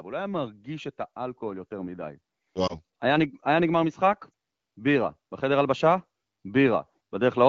הוא לא היה מרגיש את האלכוהול יותר מדי. וואו. היה, נג... היה נגמר משחק? בירה. בחדר הלבשה? בירה. בדרך